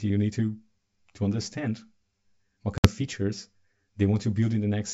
you need to to understand what kind features they want to build in the next